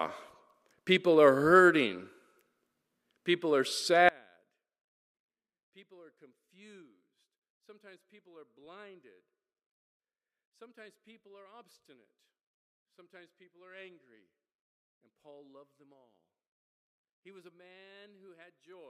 People are hurting. People are sad. People are confused. Sometimes people are blinded. Sometimes people are obstinate. Sometimes people are angry. And Paul loved them all. He was a man who had joy,